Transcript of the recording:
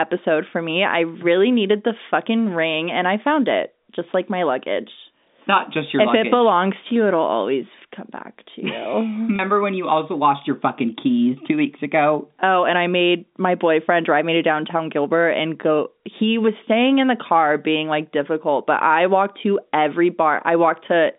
episode for me. I really needed the fucking ring and I found it, just like my luggage not just your if luggage. it belongs to you, it'll always come back to you. Remember when you also lost your fucking keys two weeks ago? Oh, and I made my boyfriend drive me to downtown Gilbert and go. He was staying in the car, being like difficult, but I walked to every bar. I walked to